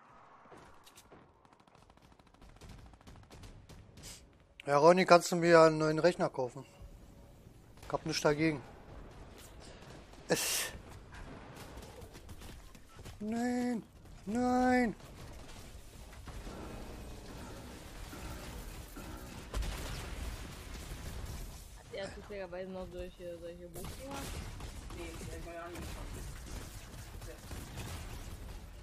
Ja, Ronny, kannst du mir einen neuen Rechner kaufen? Ich hab nichts dagegen. Es. Nein, nein. Hat er zufälligerweise noch solche, solche Buchdinger? Nee, ich hab mal angeschaut.